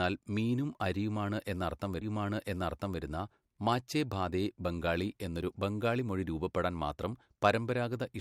മീനും അരിയുമാണ് എന്നർത്ഥം വരുന്ന മാച്ചേ ഭാതേ ബംഗാളി എന്നൊരു ബംഗാളി മൊഴി രൂപപ്പെടാൻ മാത്രം പരമ്പരാഗത